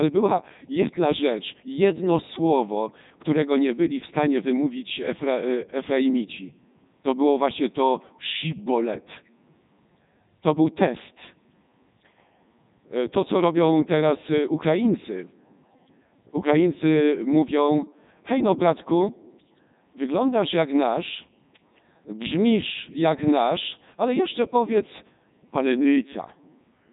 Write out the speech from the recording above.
ale była jedna rzecz, jedno słowo, którego nie byli w stanie wymówić Efra, e, Efraimici. To było właśnie to shibolet. To był test. E, to, co robią teraz e, Ukraińcy. Ukraińcy mówią: Hej, no, bratku, wyglądasz jak nasz, brzmisz jak nasz, ale jeszcze powiedz palenica.